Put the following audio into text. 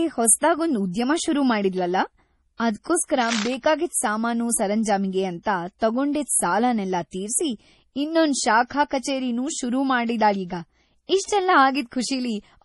ಹೊಸ್ದಾಗೊಂದ್‌ ಉದ್ಯಮ ಶುರು ಮಾಡಿದ್ಳಲ್ಲ, ಅದ್ಕೋಸ್ಕರ ಬೇಕಾಗಿದ್ ಸಾಮಾನು ಸರಂಜಾಮಿಗೆ ಅಂತ ತಗೊಂಡಿದ್ ಸಾಲನೆಲ್ಲ ತೀರ್ಸಿ, ಇನ್ನೊಂದ್‌ ಶಾಖಾ ಕಚೇರಿನೂ ಶುರುಮಾಡಿದಾಳೀಗ, ಇಷ್ಟೆಲ್ಲ ಆಗಿದ್‌ ಖುಷಿಲಿ